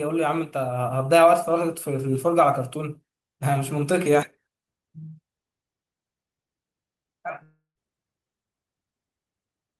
يقول لي يا عم انت هتضيع وقت فراغك في في الفرجه على كرتون مش منطقي يعني